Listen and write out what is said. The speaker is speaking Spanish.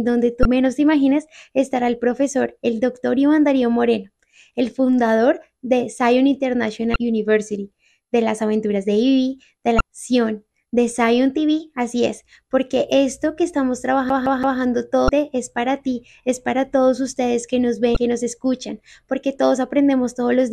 donde tú menos te imagines, estará el profesor, el doctor Iván Darío Moreno, el fundador de Zion International University, de las aventuras de Ivy, de la Sion de TV, así es, porque esto que estamos trabajando todos es para ti, es para todos ustedes que nos ven, que nos escuchan, porque todos aprendemos todos los